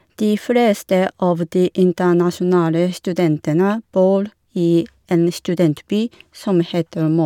De fleste av de internasjonale studentene bor i en studentby som heter